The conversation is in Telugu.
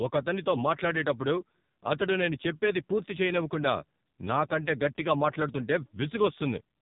ఒకతనితో మాట్లాడేటప్పుడు అతడు నేను చెప్పేది పూర్తి చెయ్యనివ్వకుండా, నా కంటే గట్టిగా మాట్లాడుతుంటే విసుగోస్తుంది.